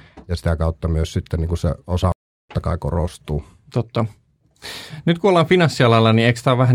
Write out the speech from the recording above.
Ja sitä kautta myös sitten niin kuin, se osaaminen totta kai korostuu. Totta. Nyt kun ollaan finanssialalla, niin eikö tämä ole vähän